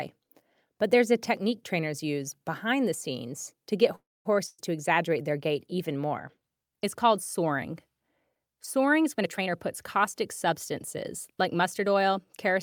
But there's a technique trainers use behind the scenes to get horses to exaggerate their gait even more. It's called soring. Soring is when a trainer puts caustic substances, like mustard oil,